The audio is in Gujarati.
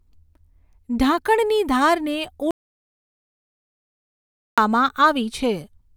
ઢાંકણની ધારને શણગારવામાં આવી છે.